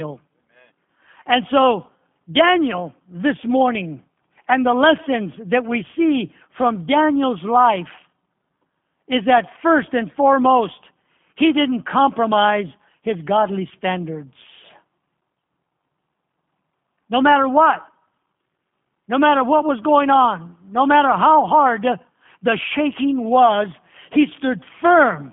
And so, Daniel this morning and the lessons that we see from Daniel's life is that first and foremost, he didn't compromise his godly standards. No matter what, no matter what was going on, no matter how hard the shaking was, he stood firm